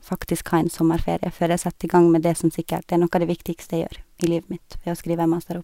faktisk ha en sommerferie før jeg setter i gang med det som sikkert er noe av det viktigste jeg gjør i livet mitt ved å skrive ei masteroppgave.